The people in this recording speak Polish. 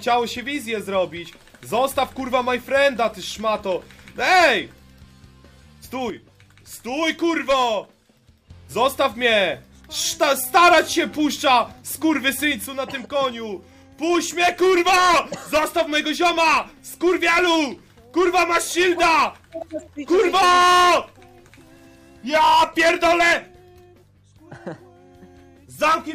Chciało się wizję zrobić. Zostaw kurwa my frienda, ty szmato. Ej! Stój! Stój kurwo! Zostaw mnie! Szta starać się puszcza, skurwysyńcu na tym koniu! Puść mnie kurwa! Zostaw mojego zioma! Skurwialu! Kurwa masz shielda! Kurwa! Ja pierdolę! Zamknij